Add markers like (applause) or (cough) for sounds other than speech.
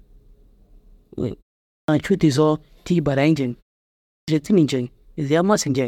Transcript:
(hesitation) ŋila naa cûu tiisoo tîi barai nceŋ. duro dînni nceŋ. Iziya masu nceŋ.